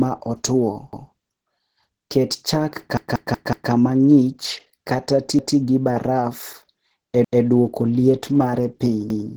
otuo. Ket chak kama ng'ich kata ti gi baraf eduoko liet mare piny.